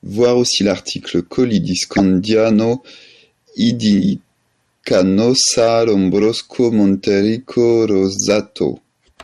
Voir aussi l’article Colli di Scandiano e di Canossa Lambrusco Montericco rosato.